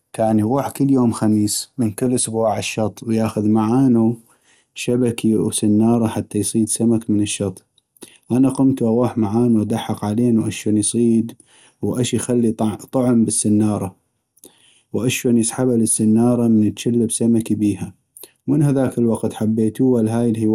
كان يغوح كل يوم خميس من كل أسبوع عالشط ويأخذ معانو شبكي وسنارة حتى يصيد سمك من الشط ، انا قمتو اغوح معانو ادحق علينو اشون يصيد واش يخلي طعم بالسنارة واشون يسحبا للسنارة من اجلب سمكي بيها ، ومن هذاك الوقت حبيتوها لهاي الهواية